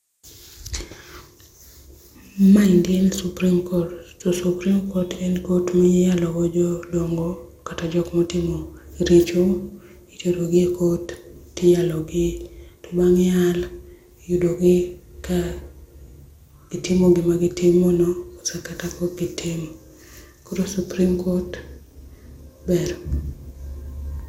Maendi en supreme court to supreme court en court miyalogo jodogo kata jok motimo richo. Iterogi e court tiyalogi. Bang' yalo gi iyudo ka gitimo gima gitimono kata ka ok gitimo.. Koro supreme court ber.